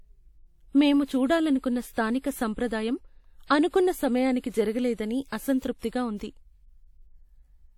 మేము చూడాలనుకున్న స్థానిక సంప్రదాయం అనుకున్న సమయానికి జరగలేదని అసంతృప్తిగా ఉంది.